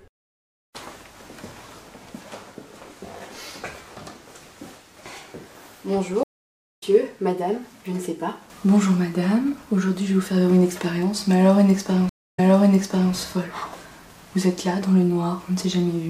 Bonjour, monsieur, madame, je ne sais pas. Bonjour, madame. Aujourd'hui, je vais vous faire une expérience, mais alors une expérience folle. Vous êtes là, dans le noir, on ne s'est jamais vu,